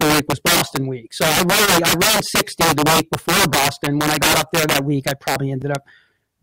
week was Boston week. So I really, I ran 60 the week before Boston. When I got up there that week, I probably ended up